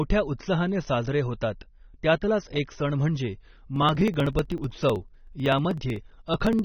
मोठ्या उत्साहाने साजरे होतात त्यातलाच एक सण म्हणजे माघी गणपती उत्सव यामध्ये अखंड